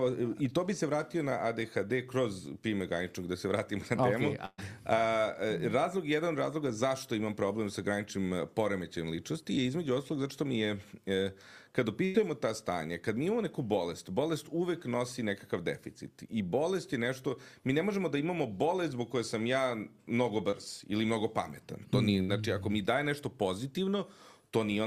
evo, i to bi se vratio na ADHD kroz pime mekaničnu, da se vratimo na temu. Okay, ajde. A, e, razlog, jedan razloga zašto imam problem sa graničnim e, poremećajem ličnosti je između ostalog zato što mi je, e, kad opisujemo ta stanja, kad mi imamo neku bolest, bolest uvek nosi nekakav deficit. I bolest je nešto, mi ne možemo da imamo bolest zbog koje sam ja mnogo brz ili mnogo pametan. To nije, mm. znači, ako mi daje nešto pozitivno, to nije